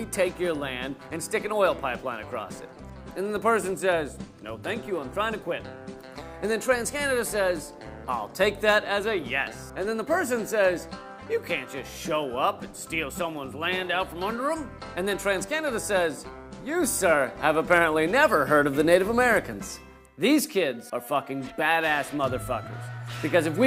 take your land and stick an oil pipeline across it? And the person says, No, thank you, I'm trying to quit. And then TransCanada says, I'll take that as a yes. And then the person says, You can't just show up and steal someone's land out from under them. And then TransCanada says, you, sir, have apparently never heard of the Native Americans. These kids are fucking badass motherfuckers. Because if we